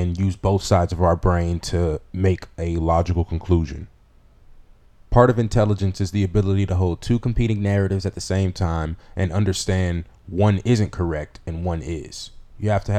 use both sides of our brain to make a logical conclusion. Part of intelligence is the ability to hold two competing narratives at the same time and understand one isn't correct and one is. You have to